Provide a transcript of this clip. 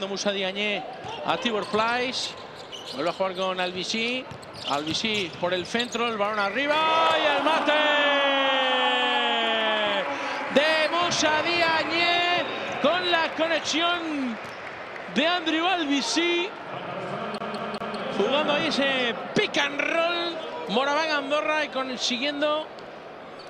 Musa Diagne a Tibor Plais. Vuelve a jugar con albici albici por el centro, el balón arriba y el mate de Musa con la conexión de Andrew albici Jugando ahí ese pick and roll Moraván Andorra y consiguiendo